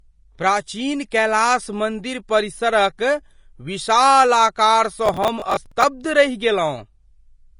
प्राचीन कैलास मन्दिर परिसरक विशाल आकारसँ हम स्तब्ध रहि गेलहुँ।